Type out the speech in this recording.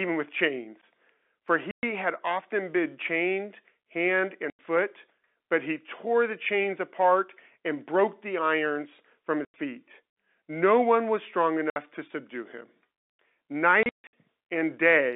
even with chains. For he had often been chained hand and foot, but he tore the chains apart and broke the irons from his feet. No one was strong enough to subdue him. Night and day,